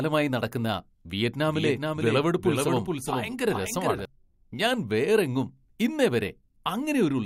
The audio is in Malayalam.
കാലമായി നടക്കുന്ന വിയറ്റ്നാമിലെ വിളവെടുപ്പുത്സവം ഭയങ്കര രസമാണ്, ഞാൻ വേറെങ്ങും ഇന്നേവരെ അങ്ങനെ ഒരു